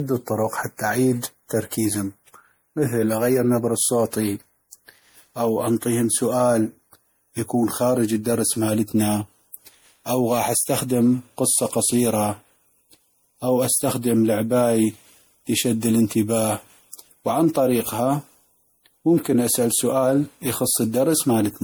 طرق حتى اعيد تركيزم مثل اغير نبره صوتي او انطيهم سؤال يكون خارج الدرس مالتنا او غاح استخدم قصة قصيرة ، او استخدم لعباي لشد الإنتباه وعن طريقها ممكن اسأل سؤال يخص الدرس مالتنا.